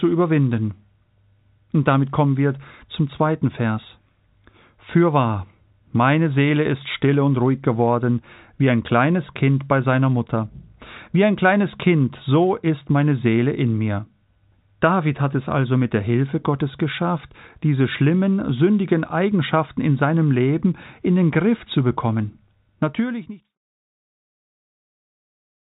überwinden. Und damit kommen wir zum zweiten Vers. Fürwahr, meine Seele ist stille und ruhig geworden, wie ein kleines Kind bei seiner Mutter. Wie ein kleines Kind, so ist meine Seele in mir. David hat es also mit der Hilfe Gottes geschafft, diese schlimmen, sündigen Eigenschaften in seinem Leben in den Griff zu bekommen. Natürlich nicht völlig und hundertprozentig, auch